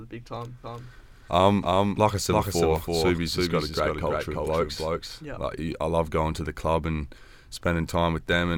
the big time? Um, like I said before, Subi's just got a great culture of blokes. Yeah, like, I love going to the club and spending time with them,